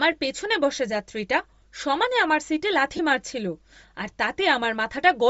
আমার পেছনে বসা যাত্রীটা সমানে আমার সিটে লাথি মারছিল আর তাতে আমার মাথাটা